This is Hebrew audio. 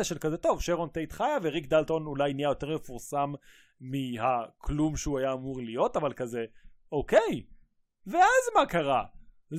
של כזה, טוב, שרון טייט חיה וריק דלטון אולי נהיה יותר מפורסם מהכלום שהוא היה אמור להיות, אבל כזה, אוקיי, ואז מה קרה?